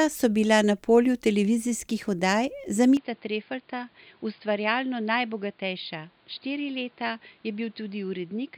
so bila na polju televizijskih oddaj za Mita Trefalta ustvarjalno najbogatejša, štiri leta je bil tudi urednik